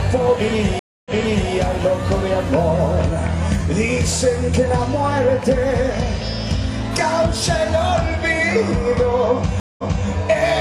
no podía y loco de amor Dicen que la muerte causa el olvido He